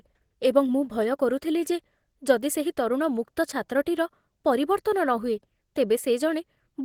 ଏବଂ ମୁଁ ଭୟ କରୁଥିଲି ଯେ ଯଦି ସେହି ତରୁଣ ମୁକ୍ତ ଛାତ୍ରଟିର ପରିବର୍ତ୍ତନ ନହୁଏ, ତେବେ ସେ ଜଣେ